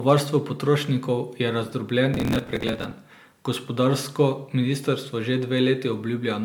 varstvu potrošnikov je razdrobljen in nepregleden, gospodarsko ministrstvo že dve leti obljublja